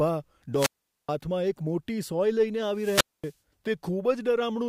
પપ્પા, હાથમાં એક મોટી સોય લઈને તે ખૂબ જ ડરામણું